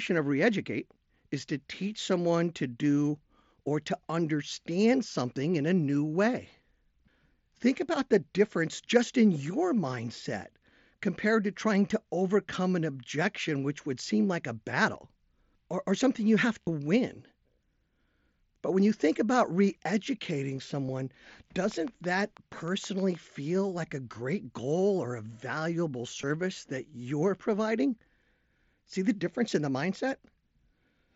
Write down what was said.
of re educate is to teach someone to do or to understand something in a new way. Think about the difference just in your mindset compared to trying to overcome an objection which would seem like a battle or, or something you have to win. But when you think about re educating someone, doesn't that personally feel like a great goal or a valuable service that you're providing? See the difference in the mindset?